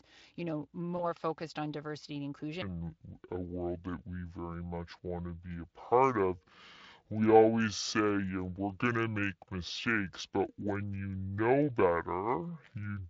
you know, more focused on diversity and inclusion, a world that we very much want to be a part of. We always say, you know, we're going to make mistakes, but when you know better, you